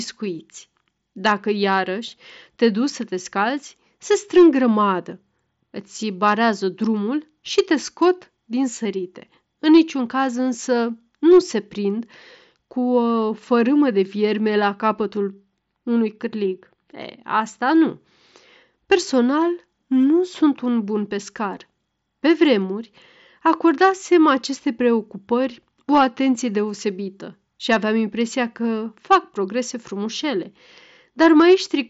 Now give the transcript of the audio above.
biscuiți. Dacă iarăși te duci să te scalzi, se strâng grămadă, îți barează drumul și te scot din sărite. În niciun caz însă nu se prind cu o fărâmă de fierme la capătul unui cârlig. E, asta nu. Personal, nu sunt un bun pescar. Pe vremuri, acordasem aceste preocupări o atenție deosebită și aveam impresia că fac progrese frumușele, dar maestrii